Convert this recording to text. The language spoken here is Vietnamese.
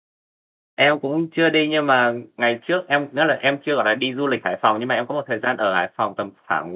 em cũng chưa đi nhưng mà ngày trước em nghĩa là em chưa gọi là đi du lịch Hải Phòng nhưng mà em có một thời gian ở Hải Phòng tầm khoảng